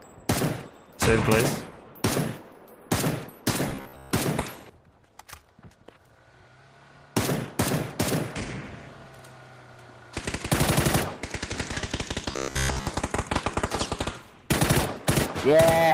Same place. Yeah!